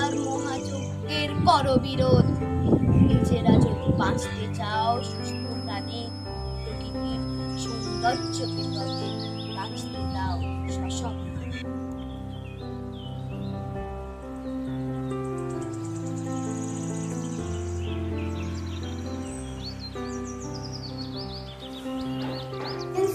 মহাযজ্ঞের করবিরোধ নিজেরা যদি বাঁচতে চাও সুস্থ প্রাণী সৌন্দর্য দাও